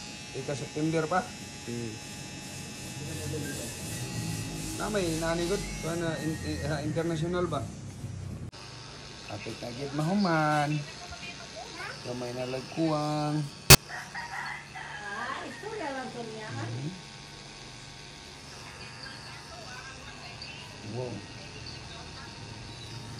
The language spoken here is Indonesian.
Ika September pa? Hmm. Na may nani ko na uh, international ba? Apil tagid mahuman. Kamay na lagkuang. Ah, ito lang ang kanya. Hmm. Wow.